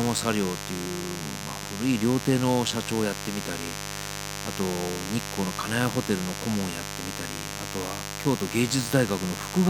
鴨茶寮っていう、まあ、古い料亭の社長をやってみたりあと日光の金谷ホテルの顧問やってみたりあとは京都芸術大学の副